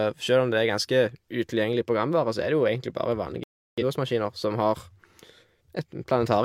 sjøl om det er ganske utilgjengelig programvare, så er det jo egentlig bare vanlige Windows-maskiner som har et m